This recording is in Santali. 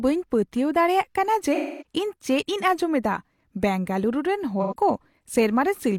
ᱵᱟᱹᱧ ᱯᱟᱹᱛᱭᱟᱹᱣ ᱫᱟᱲᱮᱭᱟᱜ ᱠᱟᱱᱟ ᱡᱮ ᱤᱧ ᱪᱮᱫ ᱤᱧ ᱟᱸᱡᱚᱢ ᱮᱫᱟ ! ᱵᱮᱝᱜᱟᱞᱩᱨᱩ ᱨᱮᱱ ᱦᱚᱲ ᱠᱚ ᱥᱮᱨᱢᱟ ᱨᱮ